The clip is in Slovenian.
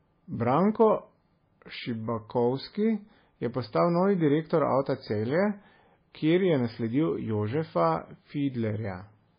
Branko Šibakovski je postal novi direktor Avta Celje, kjer je nasledil Jožefa Fidlerja.